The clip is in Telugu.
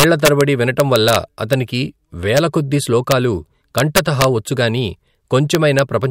ఏళ్ళతరబడి వినటంవల్ల, అతనికి, వేలకొద్దీ శ్లోకాలు, కంఠతః వచ్చుగాని, కొంచెమైనా,